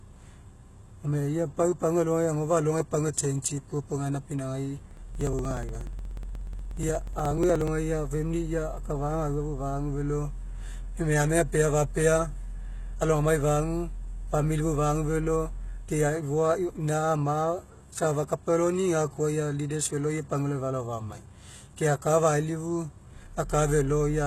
ia pau pagua alogai agofa'a alogai pau e change'i puo pau gaina pinauga ia ia ague alogai famili ke akafa'a gaua fou fagu felo ia megamega keagagai fapea alogamai fagu famili fou fagu felo ke e'ai ifoa ina'a ama'a safa fakapafeni'i gakoa leaders feloi ia pagua alogai falao famai ke aka'a faelifu aka felo ia